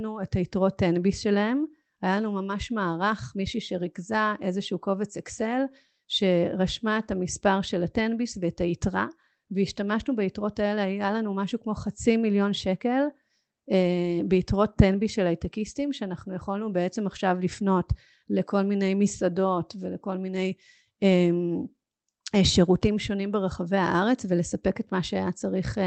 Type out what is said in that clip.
לנו את היתרות תנביס שלהם היה לנו ממש מערך מישהי שריכזה איזשהו קובץ אקסל שרשמה את המספר של הטנביס ואת היתרה והשתמשנו ביתרות האלה היה לנו משהו כמו חצי מיליון שקל אה, ביתרות תנבי של הייטקיסטים שאנחנו יכולנו בעצם עכשיו לפנות לכל מיני מסעדות ולכל מיני אה, שירותים שונים ברחבי הארץ ולספק את מה שהיה צריך